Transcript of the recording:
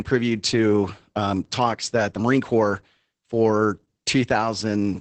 previewed to um, talks that the Marine Corps for 2007